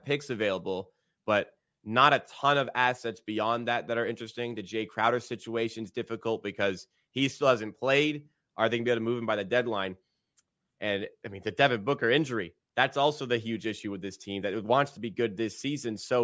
picks available, but not a ton of assets beyond that that are interesting. The Jae Crowder situation is difficult because he still hasn't played. Are they going to be able to move him by the deadline? And I mean, the Devin Booker injury, that's also the huge issue with this team that wants to be good this season. So,